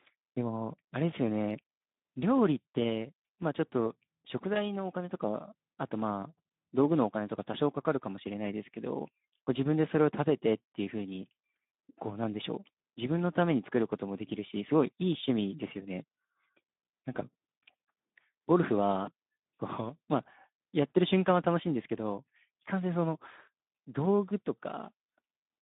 でも、あれですよね。料理って、まあちょっと食材のお金とか、あとまあ道具のお金とか多少かかるかもしれないですけど、こう自分でそれを食べてっていうふうに、こうなんでしょう。自分のために作ることもできるし、すごいいい趣味ですよね。なんか、ゴルフは、こう、まあ、やってる瞬間は楽しいんですけど、いかんせんその、道具とか、